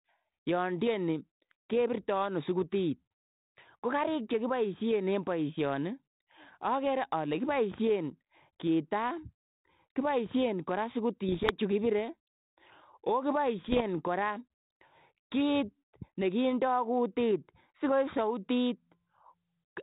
yaan tienii kebirtaa ano sugutit ko gariik che kibaisheen en boisioni agere ale kibaisheen gitaa kibaisheen kora sugutisheek chuu kibiree oo kibaisheen kora kiit nekindaa kutit sikoip sautit